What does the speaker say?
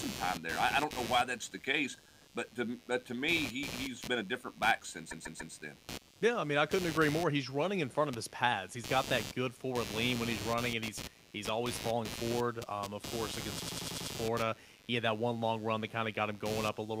some time there. I, don't know why that's the case. But to but to me, he he's been a different back since then. Yeah, I mean, I couldn't agree more. He's running in front of his pads. He's got that good forward lean when he's running, and he's he's always falling forward. Um, of course, against Florida, he had that one long run that kind of got him going up a little